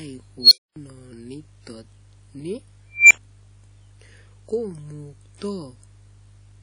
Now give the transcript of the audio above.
kounoniton komukto